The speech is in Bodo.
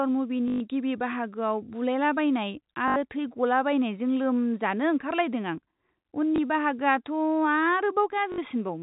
मुभिनि गिबि बाहागोआव बुलायलाबायनाय आरो थै गलाबायनायजों लोमजानो ओंखारलायदों आं, उननि बाहागोआथ' आरोबाव गाज्रिसिनबावमोन!